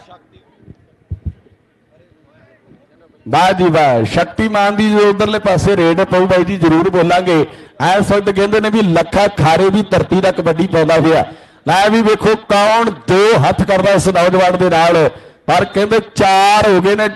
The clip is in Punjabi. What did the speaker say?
ਵਾਹ ਜੀ ਵਾਹ ਸ਼ਕਤੀਮਾਨ ਦੀ ਜੋ ਉਧਰਲੇ ਪਾਸੇ ਰੇਡ ਪਊ ਬਾਈ ਜੀ ਜ਼ਰੂਰ ਬੋਲਾਂਗੇ ਐਸ ਵਕਤ ਕਹਿੰਦੇ ਨੇ ਵੀ ਲੱਖਾ ਖਾਰੇ ਦੀ ਧਰਤੀ ਦਾ ਕਬੱਡੀ ਪਾਉਂਦਾ ਹੋਇਆ ਲੈ ਵੀ ਵੇਖੋ ਕੌਣ ਦੋ ਹੱਥ ਕਰਦਾ ਇਸ ਨੌਜਵਾਨ ਦੇ ਨਾਲ ਪਰ ਕਹਿੰਦੇ ਚਾਰ ਹੋ ਗਏ ਨੇ